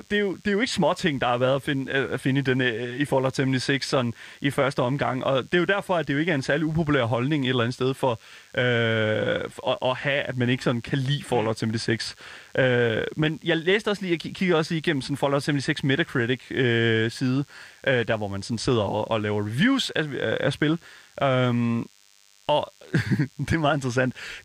det, er jo, det er jo ikke små ting, der har været at finde, øh, at finde i, den, øh, i Fallout 6 sådan, i første omgang. Og det er jo derfor, at det jo ikke er en særlig upopulær holdning et eller andet sted for, øh, for at, at have, at man ikke sådan kan lide Fallout 76. Mm. Øh, men jeg læste også lige, jeg kiggede også lige igennem sådan Fallout 76 Metacritic-side, øh, side, øh, der hvor man sådan sidder og, og laver reviews af, af, af spil. Øh, og det er meget interessant.